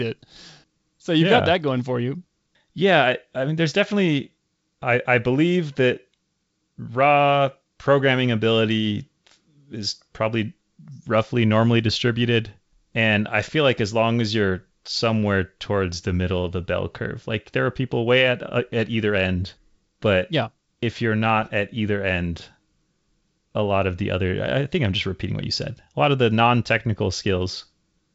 it. So you've yeah. got that going for you. Yeah, I, I mean there's definitely I, I believe that raw programming ability is probably roughly normally distributed. And I feel like as long as you're somewhere towards the middle of the bell curve, like there are people way at uh, at either end, but yeah, if you're not at either end, a lot of the other I think I'm just repeating what you said. A lot of the non-technical skills